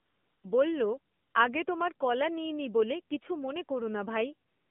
বলল, আগে তোমার কলা নিইনি বলে কিছু মনে কোরো না ভাই।